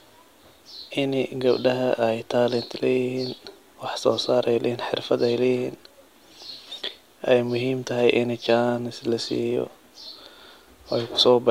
in gabdaha ay talent, ay leeyihin wax soosar ay leeyihn, xirfad ay leeyihiin ay muhiim tahay in jaanis lasiiyo oy kusoo